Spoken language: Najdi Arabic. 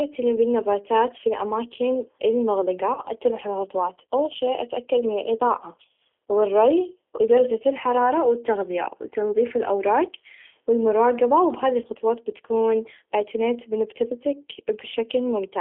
تعتني بالنباتات في الأماكن المغلقه أتبع ها الخطوات أول شئ أتأكد من الإظائه و الري و درچه الحراره و التغذيه و تنظيف الأوراق و المراقبه و بهذا الخطوات بتكون إعتنيت بنبتبتك بشكل ممتاز.